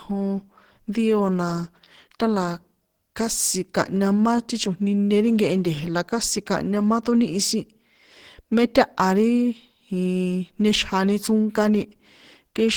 ṭjanjon díos na tála casi kahña má ti chojni nie ri nkehe nte̱je̱ la kasi kanhña má ṭónihi sin, mé táha ri jiiii, niexjani chronkani, kixin,